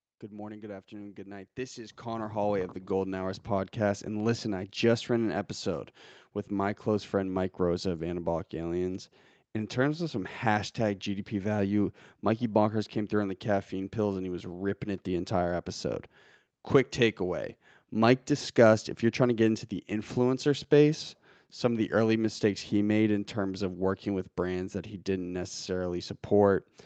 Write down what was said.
Good morning, good afternoon, good night. This is Connor Hallway of the Golden Hours podcast. And listen, I just ran an episode with my close friend Mike Rosa of Anabolic Aliens. In terms of some hashtag GDP value, Mikey Bonkers came through on the caffeine pills and he was ripping it the entire episode. Quick takeaway Mike discussed if you're trying to get into the influencer space, some of the early mistakes he made in terms of working with brands that he didn't necessarily support